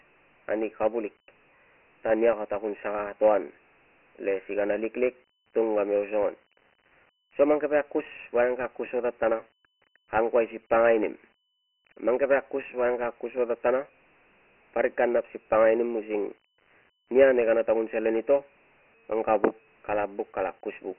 ani kavulik ta nia kata kun saka to an le si kana liklik tung kame osongon. So mang keve akus woiang ka akus ua tatana ko angkuai si pakangai nim na mang keve akus woiang ka akus ua tatana parik ka angkuai si ka pakangai nim using nia nei kana kun selen i to man ka vuk, kala buk kala akus vuk